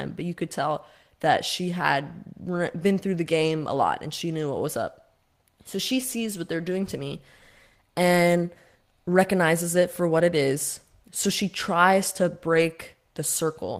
but you could tell that she had been through the game a lot and she knew what was up. So she sees what they're doing to me and recognizes it for what it is. So she tries to break the circle.